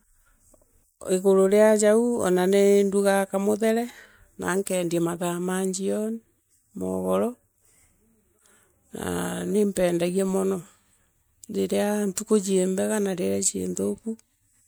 iguru ria jau on ani nduga muthere na nkeedia mathaa majioni, moogoro, na nimpendagia mono riria ntuku jimbega na riria ji nthuku